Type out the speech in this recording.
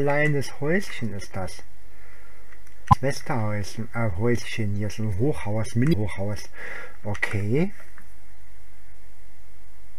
kleines Häuschen ist das. Westerhäuschen. Äh, Häuschen hier. So ein Hochhaus, Mini-Hochhaus. Okay.